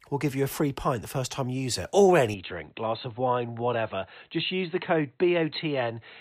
we'll give you a free pint the first time you use it, or any drink, glass of wine, whatever. Just use the code BOTN